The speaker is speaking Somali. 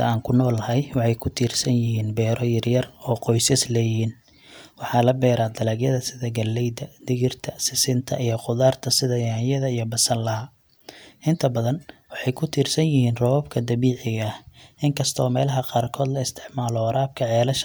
an kunolaxay, waxay kititsanyixiin bera yaryar oo qoysas leyixiin, waxa labera dalagyada sida galeyda, digirta, sisinta iyo qudarta sidha nyanyada iyo basalaxa, inta badan waxay kutirsanyixiin robobka dabicigaa, inkasto melaxa qarkodh laisticmalo warabka celasha